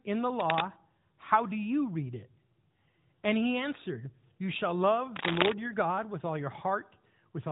in the law, how do you read it? And he answered, You shall love the Lord your God with all your heart, with